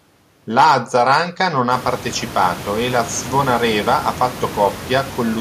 La Azaranka non ha partecipato e la Zvonarëva ha fatto coppia con